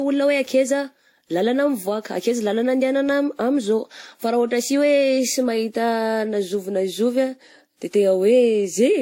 olona hoe akaiza lalana mivoàka, akaiza lalana andehanana a-amin'izao? Fa raha ohatra sy hoe sy mahita na zovy na zovy ah de tegna hoe zay